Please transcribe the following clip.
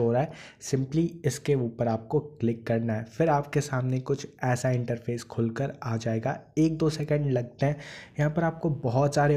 रहा है सिंपली इसके ऊपर आपको क्लिक करना है फिर आपके सामने कुछ ऐसा इंटरफेस खुलकर आ जाएगा एक दो सेकेंड लगते हैं यहाँ पर आपको बहुत सारे